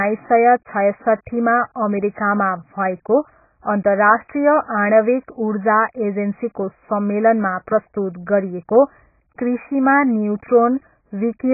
सय छयसट्ठीमा अमेरिकामा भएको अन्तर्राष्ट्रिय आणविक ऊर्जा एजेन्सीको सम्मेलनमा प्रस्तुत गरिएको कृषिमा न्युट्रोन